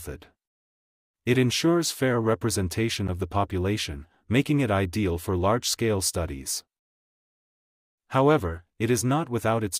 method. It ensures fair representation of the population, making it ideal for large-scale studies. However, it is not without its